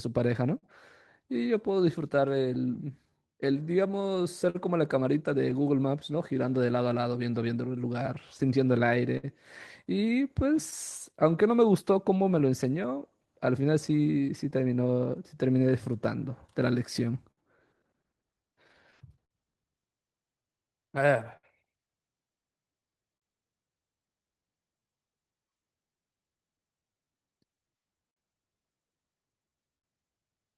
su pareja, ¿no? Y yo puedo disfrutar el, el, digamos, ser como la camarita de Google Maps, ¿no? Girando de lado a lado, viendo, viendo el lugar, sintiendo el aire. Y pues, aunque no me gustó cómo me lo enseñó, al final sí, sí terminó, sí terminé disfrutando de la lección. Eh,